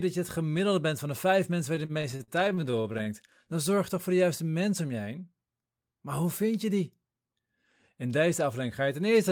dat je het gemiddelde bent van de vijf mensen waar je de meeste tijd mee doorbrengt, dan zorg toch voor de juiste mensen om je heen. Maar hoe vind je die? In deze aflevering ga je ten eerste